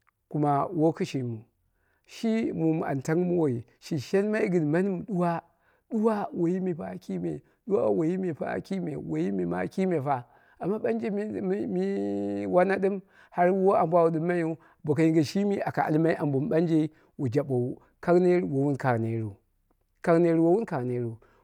Kuma woi kɨshimiu, shi mum an tangi mowoi shi shenmai gɨn mani mɨ ɗuwa woiyi me f kime, ɗuwa woiyi ta kime, woiyi me ma kime fa. Ɓanje mii wanna ɗɨm har woi ambo au ɗɨmaiyu boko yinge shime aka almai ambom ɓange wu jaɓowu, kang ner woi wun kangngha neru, kang net wowun kangng ha neru,